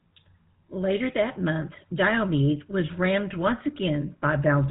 Later that month, "Diomede" was rammed once again by "Baldur".